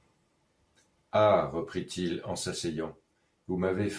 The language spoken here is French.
Ah ! reprit-il en s'asseyant, vous m'avez